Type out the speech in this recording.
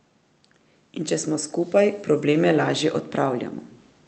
In če smo skupaj, probleme lažje odpravljamo.